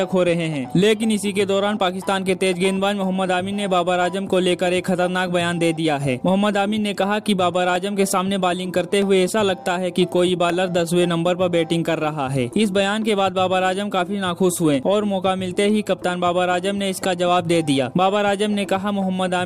हो रहे हैं लेकिन इसी के दौरान पाकिस्तान के तेज गेंद नुमाइंदान मोहम्मद आमिर ने बाबर आजम को लेकर एक खतरनाक बयान दे दिया है मोहम्मद आमिर ने कहा कि बाबर आजम के सामने बॉलिंग करते हुए ऐसा लगता है कि कोई बॉलर दसवें नंबर पर बैटिंग कर रहा है इस बयान के बाद बाबर आजम काफी नाखुश हुए और मौका मिलते ही कप्तान बाबर आजम ने इसका जवाब दे दिया बाबर आजम ने कहा मोहम्मद